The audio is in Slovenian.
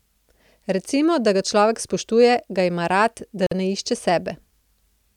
Recimo, da ga človek spoštuje, ga ima rad, da ne išče sebe.